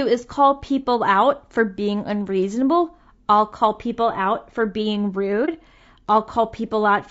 is call people out for being unreasonable. I'll call people out for being rude. I'll call people out